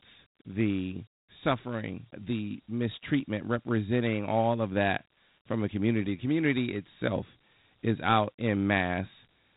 the suffering, the mistreatment, representing all of that from a community. Community itself is out in mass,